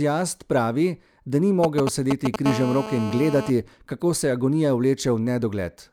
entuziast pravi, da ni mogel sedeti križemrok in gledati, kako se agonija vleče v nedogled.